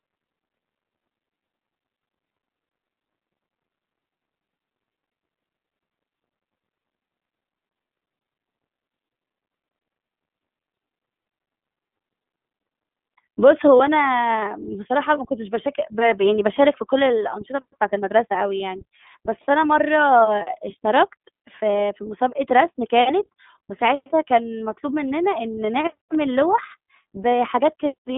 بص هو انا بصراحه ما كنتش بشك... ب... يعني بشارك في كل الانشطه بتاعه المدرسه قوي يعني بس انا مره اشتركت في في مسابقه رسم كانت وساعتها كان مطلوب مننا ان نعمل لوح بحاجات